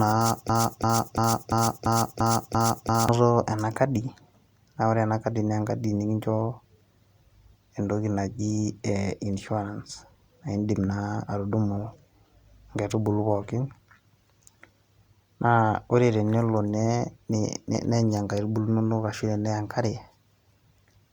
naa anoto ena kadi, naa ore ena kadi naa enkadi nikincho entoki naji insurance naa idi naa atundung'u inkaitubulu pookin, na ore tenelo nenya nkaitubulu inonok ashu eneya enkare.